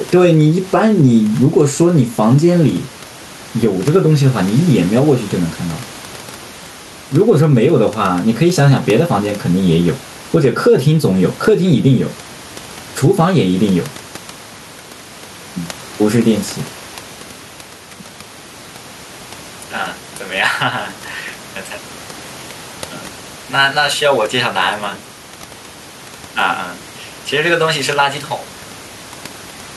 对，你一般你如果说你房间里有这个东西的话，你一眼瞄过去就能看到。如果说没有的话，你可以想想别的房间肯定也有，或者客厅总有，客厅一定有，厨房也一定有，不是电器。啊，怎么样？那那需要我揭晓答案吗？啊啊，其实这个东西是垃圾桶，